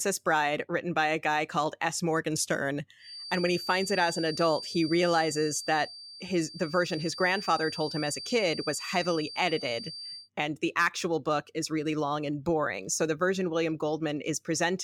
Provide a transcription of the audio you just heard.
Bride, written by a guy called S. Morgenstern and when he finds it as an adult, he realizes that his the version his grandfather told him as a kid was heavily edited and the actual book is really long and boring. So the version William Goldman is presenting